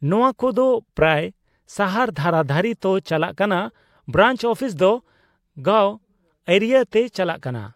ᱱᱚᱣᱟ ᱠᱚ ᱫᱚ ᱯᱨᱟᱭ ᱥᱟᱦᱟᱨ ᱫᱷᱟᱨᱟ ᱫᱷᱟᱨᱤ ᱛᱚ ᱪᱟᱞᱟᱜ ᱠᱟᱱᱟ ᱾ ᱵᱨᱟᱱᱪ ᱚᱯᱷᱤᱥ ᱫᱚ ᱜᱟᱚ ᱮᱨᱤᱭᱟ ᱛᱮ ᱪᱟᱞᱟᱜ ᱠᱟᱱᱟ ᱾